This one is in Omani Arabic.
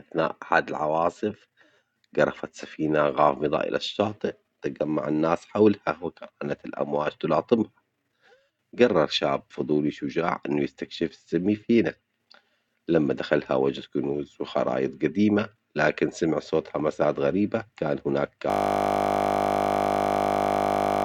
أثناء أحد العواصف جرفت سفينة غامضة إلى الشاطئ، تجمع الناس حولها وكانت الأمواج تلاطمها، جرر شعب فضولي شجاع إنه يستكشف السم-فينة لما دخلها وجد كنوز وخرايط جديمة لكن سمع صوت همسات غريبة كان هناك كائن